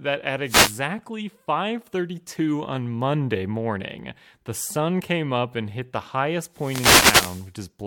that at exactly 5:32 on Monday morning, the sun came up and hit the highest point in town, which is